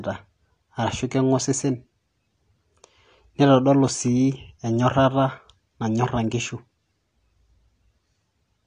arashu keng'e osesen nitodolu sii enyorrata nanyorra inkishu